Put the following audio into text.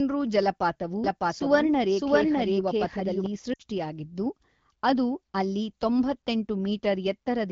ಹುಂಡ್ರು ಜಲಪಾತವು ಸುವರ್ಣರೇಖೆ ಹರಿಯುವ ಪಥದಲ್ಲಿ ಸೃಷ್ಟಿಯಾಗಿದ್ದು, ಅದು ಅಲ್ಲಿ ತೊಂಬತ್ತೆಂಟು ಮೀಟರ್ ಎತ್ತರದಿಂದ